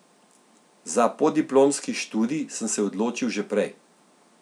Za podiplomski študij sem se odločil že prej.